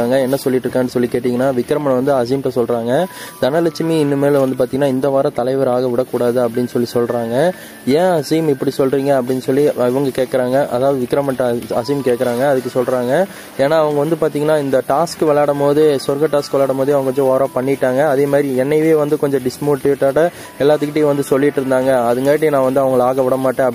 இருக்காங்க என்ன சொல்லிட்டு இருக்கான்னு சொல்லி கேட்டிங்கன்னா விக்ரமன் வந்து அசீம்கிட்ட சொல்கிறாங்க தனலட்சுமி இனிமேல் வந்து பார்த்திங்கன்னா இந்த வாரம் தலைவர் ஆக விடக்கூடாது அப்படின்னு சொல்லி சொல்கிறாங்க ஏன் அசீம் இப்படி சொல்கிறீங்க அப்படின்னு சொல்லி இவங்க கேட்குறாங்க அதாவது விக்ரமன் அசீம் கேட்குறாங்க அதுக்கு சொல்கிறாங்க ஏன்னா அவங்க வந்து பார்த்திங்கன்னா இந்த டாஸ்க் விளையாடும் போது சொர்க்க டாஸ்க் விளையாடும் போதே அவங்க கொஞ்சம் ஓரம் பண்ணிட்டாங்க அதே மாதிரி என்னையே வந்து கொஞ்சம் டிஸ்மோட்டிவேட்டாக எல்லாத்துக்கிட்டையும் வந்து சொல்லிட்டு இருந்தாங்க அதுங்காட்டி நான் வந்து அவங்கள ஆக விட மாட்டேன்